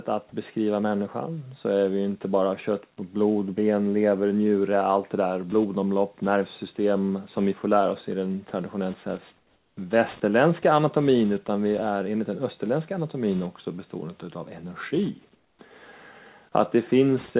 att beskriva människan så är vi ju inte bara kött, blod, ben, lever, njure, allt det där blodomlopp, nervsystem som vi får lära oss i den traditionellt sett västerländska anatomin utan vi är enligt den österländska anatomin också bestående av energi. Att det finns